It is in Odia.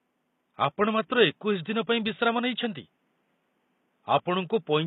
ଆପଣ ମାତ୍ର ୨୧ଦିନ ପାଇଁ ବିଶ୍ରାମ ନେଇଛନ୍ତି? ଆପଣଙ୍କୁ